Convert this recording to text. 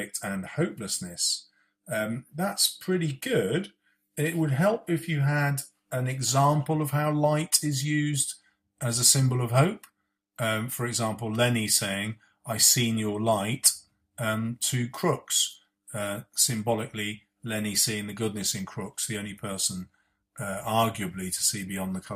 and hopelessness. Um, that's pretty good. It would help if you had an example of how light is used as a symbol of hope. Um, for example, Lennie saying, I seen your light um, to Crooks. Uh, symbolically, Lennie seeing the goodness in Crooks, the only person uh, arguably, to see beyond the colour